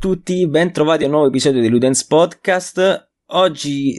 tutti, bentrovati a un nuovo episodio di Ludens Podcast. Oggi